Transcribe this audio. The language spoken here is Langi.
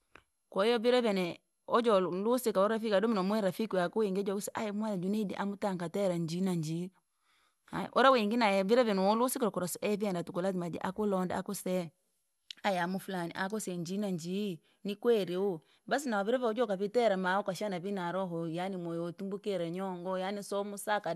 kwa hiyo vira vene wajolusika urarafiki adomire nomuwira rafiki yaku wingi okuseya ayi mwamwala junaidi ayi taamunkatera ji na ji. Haya aura wingi nayeye vira vewolusikirwa kura siovye ndatuku lazima jiaklonde jiakuseye, ayi amu fulani akuseya ji na ji, ni kweri wu. Basi na vira ve wojokavitera maa wakashana vii na roho yani moyo watumbukire nyongo yaani siwosaka